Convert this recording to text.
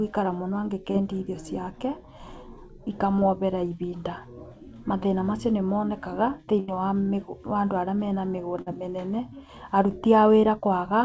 egũikara mũno angĩkendia irio ciake ikamwabĩra ibinda. Mathĩna macio nĩ monekaga thiinĩ wa andũ arĩa mena mĩgunda mĩnene, aruti a wĩra kwaga